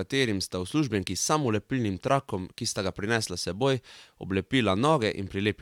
katerim sta uslužbenki s samolepilnim trakom, ki sta ga prinesla s seboj, oblepila noge in prelepila